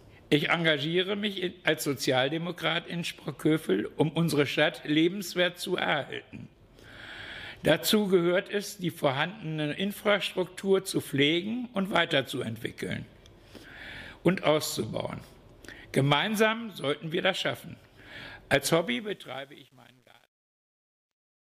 Ich engagiere mich als Sozialdemokrat in Sprockhövel, um unsere Stadt lebenswert zu erhalten. Dazu gehört es, die vorhandene Infrastruktur zu pflegen und weiterzuentwickeln und auszubauen. Gemeinsam sollten wir das schaffen. Als Hobby betreibe ich meinen Garten, und mein